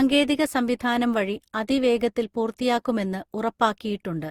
സാങ്കേതിക സംവിധാനം വഴി അതിവേഗത്തിൽ പൂർത്തിയാക്കുമെന്ന് ഉറപ്പാക്കിയിട്ടുണ്ട്